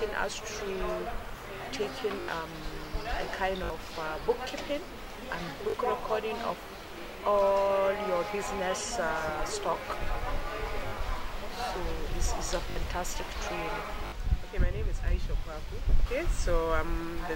us through taking um, a kind of uh, bookkeeping and book recording of all your business uh, stock. So this is a fantastic training. Okay, my name is Aisha Kwaku. Okay, so I'm the